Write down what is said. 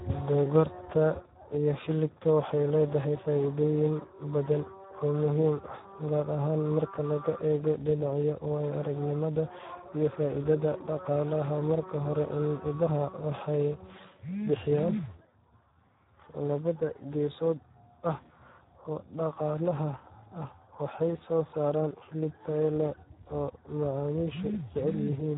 dhogorta iyo hilibka waxay leedahay faa’iidooyin badan oo muhiim ah, gaar ahaan marka laga eego dhinaca waayo-aragnimada iyo faa’iidada dhaqaalaha. Marka hore, idaha waxay bixiyaan il laba-geesood ah oo dhaqaalaha ah—waxay soo saaraan hilib tayo leh oo macaamiishu jecel yihiin,